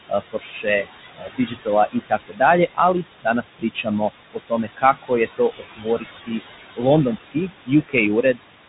uh, Porsche, uh, Digitala i tako dalje, ali danas pričamo o tome kako je to otvoriti londonski UK ured